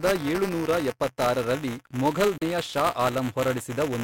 ಏಳುನೂರ ಎಪ್ಪತ್ತಾರರಲ್ಲಿ, ಮೊಘಲ್ ಎರಡನೇಯ ಷಾ ಆಲಂ ಹೊರಡಿಸಿದ